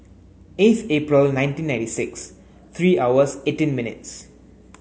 eighth April nineteen ninety six three hours eighteen minutes